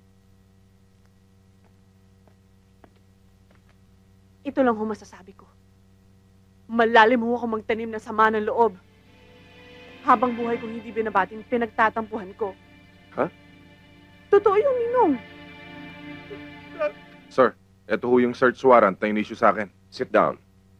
Ito lang ho masasabi ko. Malalim ho ako magtanim ng sama ng loob. Habang buhay ko hindi binabating, pinagtatampuhan ko. Ha? Totoo yung ninong. Ito ho yung search warrant na in sa akin. Sit down.